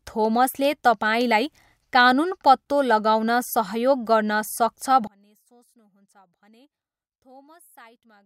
थोमसले तपाईँलाई कानुन पत्तो लगाउन सहयोग गर्न सक्छ भन्ने सोच्नुहुन्छ भने, थोमस साइटमा